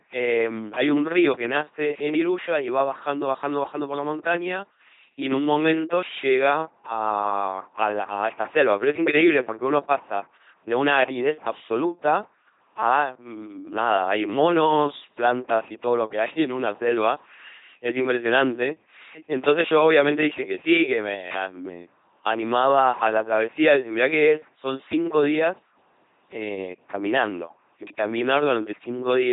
eh, hay un río que nace en Iruya y va bajando, bajando, bajando por la montaña y en un momento llega a, a la- a esta selva. Pero es increíble porque uno pasa de una aridez absoluta a mm, nada, hay monos, plantas y todo lo que hay en una selva es impresionante. Entonces yo obviamente dije que sí, que me, a- me animaba a la travesía. Dice, mirá que es, son cinco días eh, caminando. Hay que caminar durante cinco